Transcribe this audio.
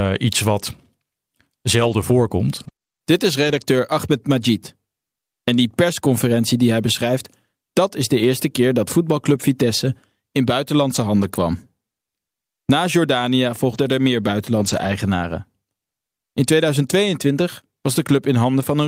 eh, iets wat zelden voorkomt. Dit is redacteur Ahmed Majid. En die persconferentie die hij beschrijft, dat is de eerste keer dat voetbalclub Vitesse in buitenlandse handen kwam. Na Jordanië volgden er meer buitenlandse eigenaren. In 2022 was de club in handen van een